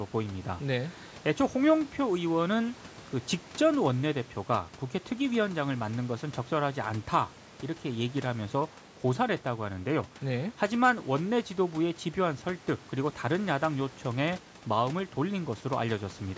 보입니다. 네. 애초 홍영표 의원은 그 직전 원내대표가 국회 특위위원장을 맡는 것은 적절하지 않다 이렇게 얘기를 하면서 고사를 했다고 하는데요. 네. 하지만 원내 지도부의 집요한 설득 그리고 다른 야당 요청에 마음을 돌린 것으로 알려졌습니다.